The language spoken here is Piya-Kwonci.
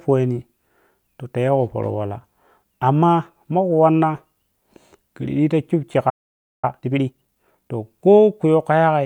teppeweni to tayigo poro wala amna naku wanna kita shup chiga ti pidi ti ko kuyerka yagai